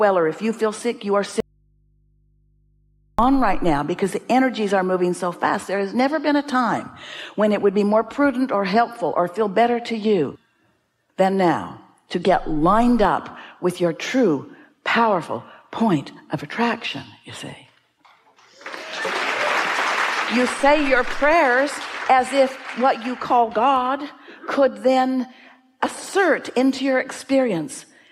weller if you feel sick you are sicker on right now because the energies are moving so fast there has never been a time when it would be more prudent or helpful or feel better to you than now to get lined up with your true powerful point of attraction, you see. You say your prayers as if what you call God could then assert into your experience.